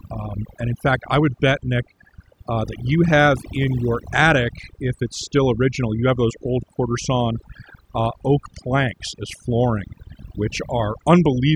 Um, and in fact, I would bet, Nick, uh, that you have in your attic, if it's still original, you have those old quarter sawn uh, oak planks as flooring, which are unbelievable.